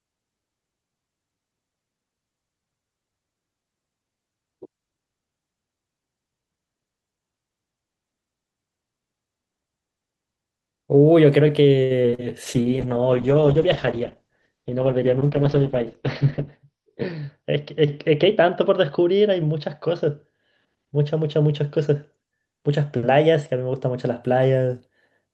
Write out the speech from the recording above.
Uh, yo creo que sí, no, yo, yo viajaría y no volvería nunca más a mi país. Es que, es que es que hay tanto por descubrir, hay muchas cosas, muchas, muchas, muchas cosas. Muchas playas, que a mí me gustan mucho las playas,